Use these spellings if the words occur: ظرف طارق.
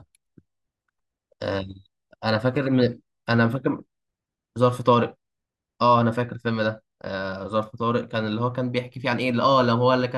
آه، انا فاكر من انا فاكر ظرف طارق اه انا فاكر الفيلم ده آه، ظرف طارق كان اللي هو كان بيحكي فيه عن ايه اللي اه اللي هو اللي